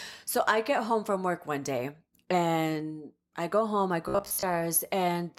So I get home from work one day and I go home, I go upstairs and